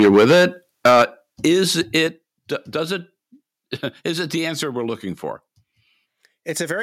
with it. Uh, is it does it is it the answer we're looking for? It's a very